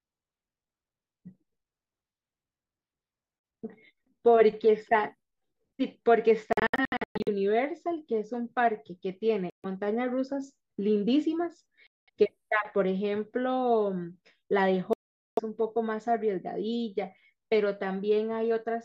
Porque está, Sí, porque está Universal, que es un parque que tiene montañas rusas lindísimas, que está, por ejemplo, mm, la de un poco más arriesgadilla, pero también hay otras,